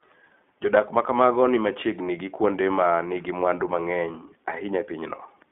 Jodak ma kamago ni machiegni gi kuonde ma nigi mwandu mang�eny ahinya e pinyno.